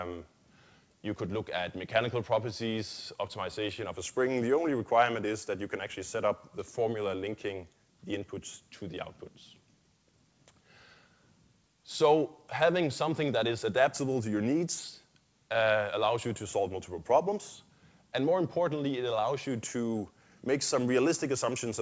Um, you could look at mechanical properties, optimization of a spring. The only requirement is that you can actually set up the formula linking the inputs to the outputs. So having something that is adaptable to your needs uh, allows you to solve multiple problems. And more importantly, it allows you to make some realistic assumptions